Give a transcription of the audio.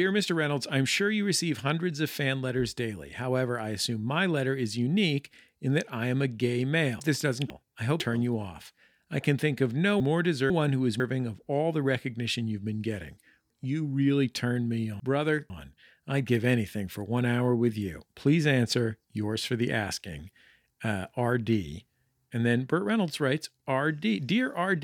Mr. Reynolds, I'm sure you receive hundreds of fan letters daily. However, I assume my letter is unique in that I am a gay male. I hope this doesn't turn you off. I can think of no one who is more deserving of all the recognition you've been getting. Brother, you really turned me on. I'd give anything for one hour with you. Please answer yours for the asking, uh, RD. And then Burt Reynolds writes, RD, Dear RD,